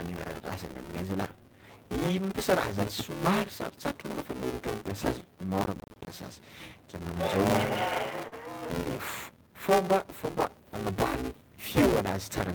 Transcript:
agnaran'ny raha zany aminay zalah igny mampiasa raha zany somary sarotsarotro molo fa ny olo tegna mampiasa azy mora mampiasa azy ke magnanzao le fomba fomba agnaboahany feonazy tsarabe